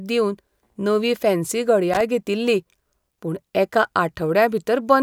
दिवन नवीं फॅन्सी घडयाळ घेतिल्ली, पूण एका आठवड्या भितर बंद